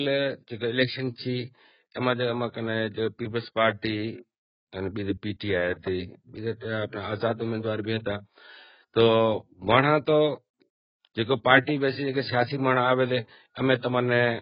الیکشن تھی اماں کن پاکستان پیپلز پارٹی ان پی ٹی آئی بھی ہتی آزد امیدوار بھی ہتا تو مانڑاں تو پارٹی بیسز تے سیاسی مانڑاں آویں تا کہ تماں نے